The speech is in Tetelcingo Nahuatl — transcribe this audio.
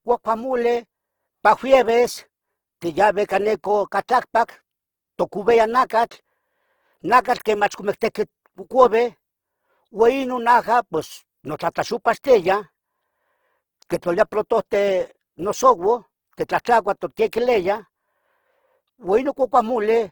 Guacamoleh tagueves tiaueh ompa tlacpac tocoviah nacatl, nacatl que mach oquimihtehqueh cuapoveh uan Inon nacatl pos notlatlaxopaxtia quitlolia platohten nosouau titlahtlacuah notequeleyah uo inon uicamoleh